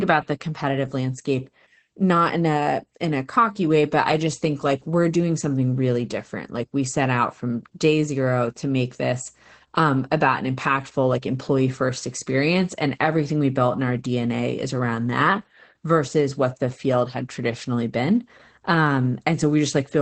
about the competitive landscape, not in a in a cocky way, but I just think like we're doing something really different. Like we set out from day zero to make this um, about an impactful like employee first experience, and everything we built in our DNA is around that versus what the field had traditionally been. Um, and so we just like feel